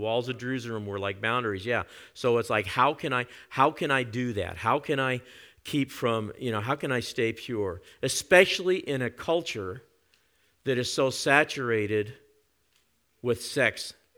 walls of Jerusalem were like boundaries, yeah. So it's like, how can I, how can I do that? How can I keep from, you know, how can I stay pure? Especially in a culture that is so saturated with sex,